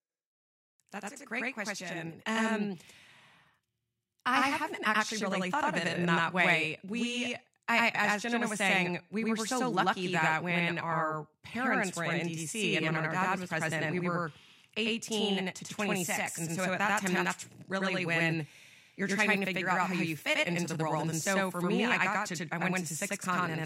that's a great question um, I haven't actually really thought of it in that way. We, I, as Jenna was saying, we were so lucky that when our parents were in DC and when our dad was president, we were 18 to 26. And so at that time, that's really when you're trying to figure out how you fit into the world. And so for me, I got to, I went to six continents